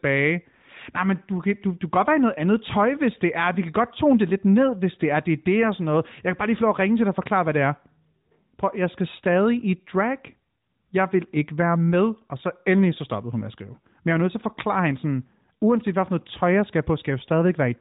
tilbage, nej, men du, du, du kan godt være i noget andet tøj, hvis det er, vi kan godt tone det lidt ned, hvis det er, det er det og sådan noget. Jeg kan bare lige få lov at ringe til dig og forklare, hvad det er. Prøv, jeg skal stadig i drag. Jeg vil ikke være med. Og så endelig så stoppede hun med at skrive. Men jeg er nødt til at forklare hende sådan, uanset hvad for noget tøj jeg skal på, skal jeg jo stadigvæk være i